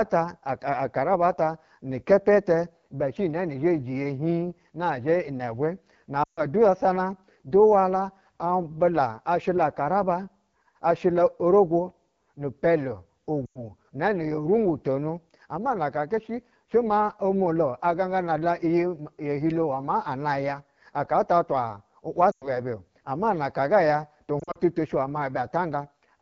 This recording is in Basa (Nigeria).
ata aka akaraba ta, ni kɛpɛ etɛ ibɛ shɛ uji nɛ zhɛ ye jiye hig nazhɛ inɛ vwe na du bas a hiŋ nazhɛ inɛ vwɛ naba du bas a na duwa la abilo bas hila karaba a shila arogwo nipɛlu yo- ogwu naa na yo rungutonu ama na ka go du shɛ ma omwola-o aganga na iyi yo hilo uwɛ ma ana ya. Aka ta atwa’ wa wɛ bɛ. amma naka ga tu hwaŋ tutu shɛ wɛ ma ta saya